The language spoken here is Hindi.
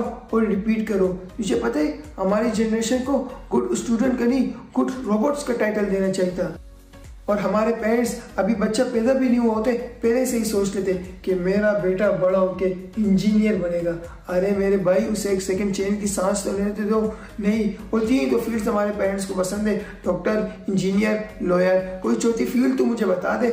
और रिपीट करो तुझे पता है हमारी जनरेशन को गुड स्टूडेंट का नहीं गुड रोबोट्स का टाइटल देना चाहिए था और हमारे पेरेंट्स अभी बच्चा पैदा भी नहीं हुआ होते पहले से ही सोच लेते कि मेरा बेटा बड़ा होकर इंजीनियर बनेगा अरे मेरे भाई उसे एक सेकंड चैन की सांस तो लेने दो नहीं होती ही तो फील्ड हमारे पेरेंट्स को पसंद है डॉक्टर इंजीनियर लॉयर कोई चौथी फील्ड तो मुझे बता दे